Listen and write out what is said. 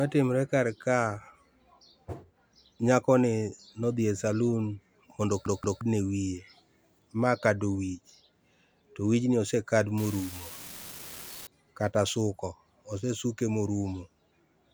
timre kar ka, nyakoni nodhi e saloon mondo okadne wiye. Ma kado wich to wijni ose kad morumo, kata suko, osesuke morumo.